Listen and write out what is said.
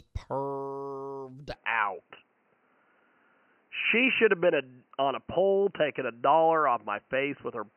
perved out. She should have been a, on a pole taking a dollar off my face with her